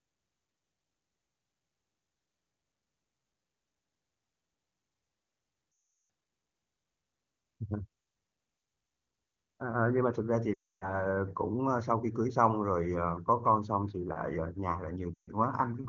À, à, nhưng mà thực ra thì cũng uh, sau khi cưới xong rồi uh, có con xong thì lại uh, nhà lại nhiều quá anh với